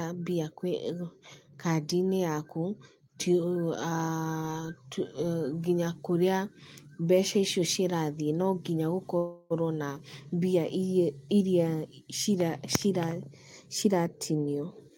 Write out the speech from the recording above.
mbia kwĩ kandi-inĩ yaku aah nginya kũrĩa mbeca icio cirathiĩ. No nginya gũkorwo na mbia irĩa ciratinio.